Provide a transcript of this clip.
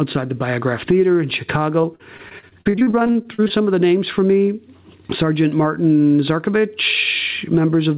outside the Biograph Theater in Chicago. Could you run through some of the names for me? Sergeant Martin Zarkovich, members of